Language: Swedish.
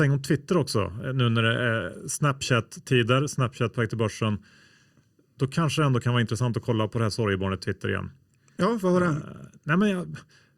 sväng om Twitter också, eh, nu när det är Snapchat-tider, Snapchat på väg till börsen. Då kanske det ändå kan vara intressant att kolla på det här sorgebarnet Twitter igen. Ja, vad var det? Uh, eh, nej men jag,